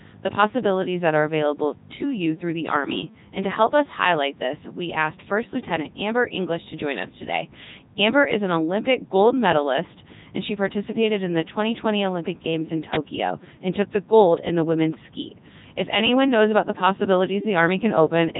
The possibilities that are available to you through the Army. And to help us highlight this, we asked First Lieutenant Amber English to join us today. Amber is an Olympic gold medalist, and she participated in the 2020 Olympic Games in Tokyo and took the gold in the women's skeet. If anyone knows about the possibilities the Army can open,